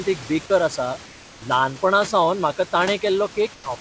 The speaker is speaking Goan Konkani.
एक बेकर आसा, ल्हानपणासावन म्हाका ताणें केल्लो केक खावपाक